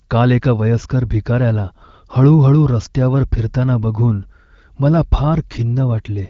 काल एका वयस्कर भिकाऱ्याला हळूहळू रस्त्यावर फिरताना बघून मला फार खिन्न वाटले.